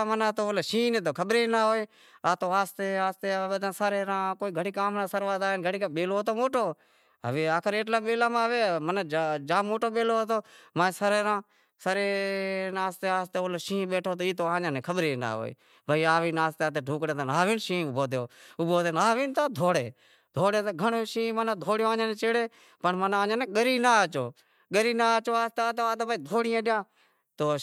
شینہں ناں خبر ئی ناں ہوئے آتو آہستے آہستے آہوے تاں سرے رہاں وڑی گام ناں سروا زائے، وڑی کہے بیلو تاں موٹو سئے وہے ہیٹھلاں بیلاں ماہ زائے سرے رہاں، سرے آہستے آہستے اولو شینہں بیٹھو ہتو او آں نے خبر ئی نتھی، بھئی آہستے آہستے آہستے ڈکھڑے ماہ تھی آوے ئی شینہں اوبھو تھیو، اوبھو تھے آوی تو دہوڑے دہوڑے تو گھنڑو ئی شینہں دہوڑیو ایئاں رے شیڑے پر ماناں گری ناں آچو۔ گری ناں آچوا تو آہستے آہستے دہونڑیں گیا تو